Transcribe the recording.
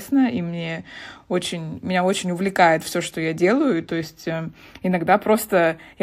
и мне очень, меня очень увлекает все, что я делаю. То есть э, иногда просто я